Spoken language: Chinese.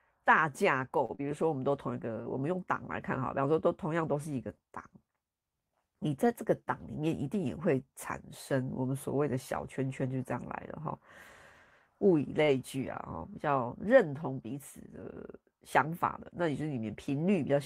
大架构，比如说我们都同一个，我们用党来看哈，比方说都同样都是一个党。你在这个党里面，一定也会产生我们所谓的小圈圈，就这样来的哈。物以类聚啊，哦，比较认同彼此的想法的，那你就里面频率比较